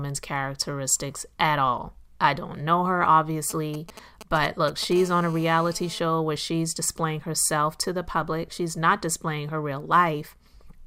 woman's characteristics at all. I don't know her, obviously, but look, she's on a reality show where she's displaying herself to the public. She's not displaying her real life.